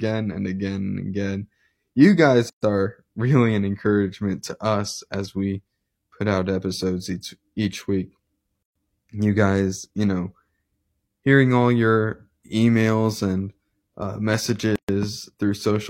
again and again and again. You guys are really an encouragement to us as we put out episodes each each week. You guys, you know, hearing all your emails and uh, messages through social